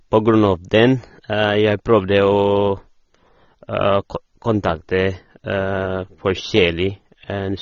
På grunn av den, jeg prøvde å å ko kontakte forskjellig